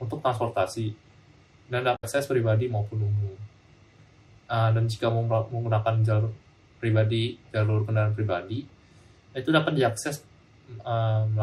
untuk transportasi dan dapat diakses pribadi maupun umum. Uh, dan jika menggunakan jalur pribadi, jalur kendaraan pribadi, itu dapat diakses uh,